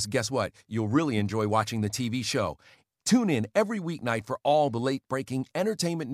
guess what? You'll really enjoy watching the TV show. Tune in every weeknight for all the late breaking entertainment